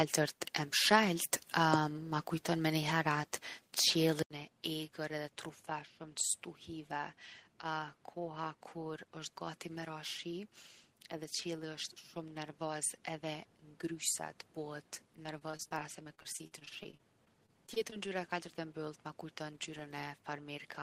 kaltërt e mshelt ma kujton menihere atë qiellin e egër edhe t’rrufeshëm t’stuhive koha kur osht gati me ra shi edhe qielli osht shumë nervoz edhe ngryset, bohet nervoz para se me kërsit n’shi. Tjetër ngjyra e kaltërt e mbyllt ma kujton ngjyrën e farmerkave